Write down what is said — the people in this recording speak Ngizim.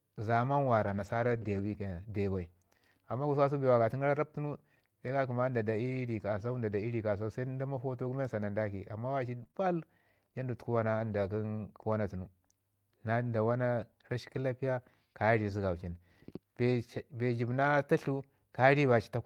zaman wara nasara deu bi ke nan. Amman gususku bee wakatun gara rap se ka ki ma da da i ri kasau da da i ri kasau se nda ma fotu gu men san nin da ki amman waci baal jandu tuku wana nda kə wana tuku. Na nda wuna rashi kəlapiya kaya ii ri zəgaucin, bee jib na tatlu kaya ii ri baci